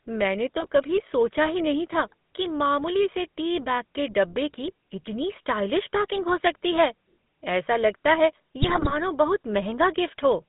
मैंने तो कभी सोचा ही नहीं था कि मामूली से टी बैग के डिब्बे को इतनी स्टाइलिश पैकिंग हो सकती है, ऐसा लगता है यह मानो बहुत महंगा गिफ्ट हो।